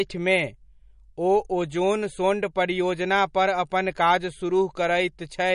बासठिमे, ओ ओज़ोनसोंड परियोजना पर अपन काज सुरुह करैत